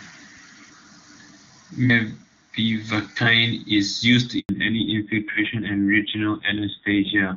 Mepivacaine is used in any infiltration and regional anesthesia.